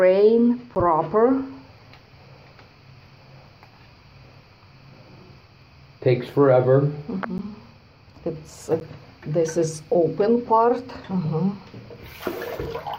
drain proper takes forever mm -hmm. it's uh, this is open part mm-hmm.